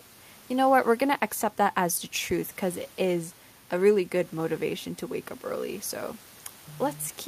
you know what? We're gonna accept that as the truth because it is a really good motivation to wake up early. So let's